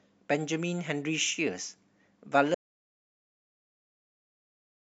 Benjamin Henry Sheares Violet Choon